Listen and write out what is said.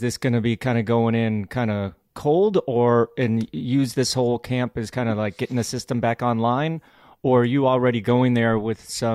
this going to be kind of going in kind of cold, or and use this whole camp as kind of like getting the system back online, or are you already going there with